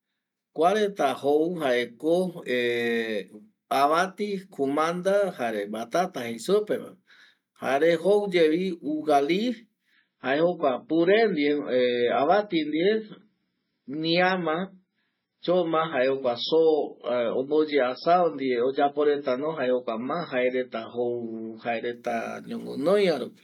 kuareta jou jaeko avati, kumanda jare vatata jei supeva jare jouyevi uvali jae jokua peru ndie avati ndie miama, choma jae jekua soo omboyea asao ndie oyaporetano jae jokua ma jaereta jou ñoguinoiarupi